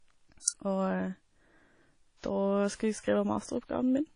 Og da skal jeg skrive masteroppgaven min.